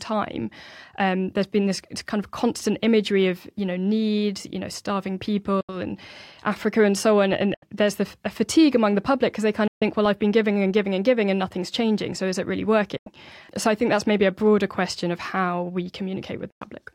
time, um, there's been this kind of constant imagery of you know need, you know starving people and Africa and so on, and there's the a fatigue among the public because they kind think, well, I've been giving and giving and giving and nothing's changing, so is it really working? So I think that's maybe a broader question of how we communicate with public.